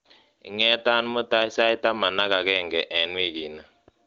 ingetan mutai sait taman ak agenge en wikini